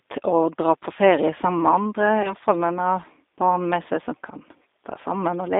å dra på ferie sammen med andre, iallfall når en har barn med seg som kan være sammen og